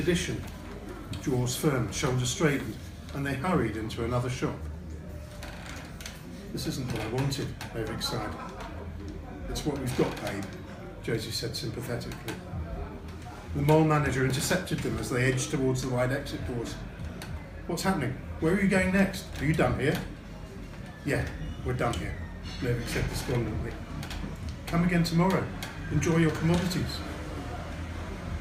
edition. Jaws firm, shoulders straightened, and they hurried into another shop. This isn't what I wanted, Eric sighed. That's what we've got, babe, Josie said sympathetically. The mall manager intercepted them as they edged towards the wide exit doors. What's happening? Where are you going next? Are you done here? Yeah, we're done here, Levick said despondently. Come again tomorrow. Enjoy your commodities.